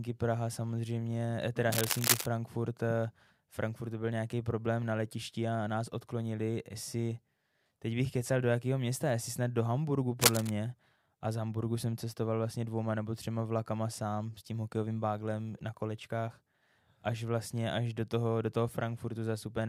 Praha samozřejmě, teda Helsinky Frankfurt, Frankfurtu byl nějaký problém na letišti a nás odklonili, jestli, teď bych kecal do jakého města, jestli snad do Hamburgu podle mě, a z Hamburgu jsem cestoval vlastně dvouma nebo třema vlakama sám s tím hokejovým báglem na kolečkách až vlastně až do toho, do toho Frankfurtu zase úplně